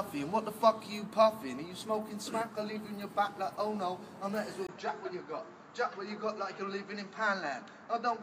nothing. What the fuck are you puffing? Are you smoking smack? I leave you in your back like, oh no, I might as well jack what you got. Jack what you got like you're living in panland. I don't